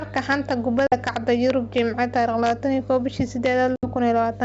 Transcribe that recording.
xanta kubada cagta Yurub Jimce 21.08.2020: Wijnaldum, Magalhaes, Dalot, Smalling, Brooks, Maitland-Niles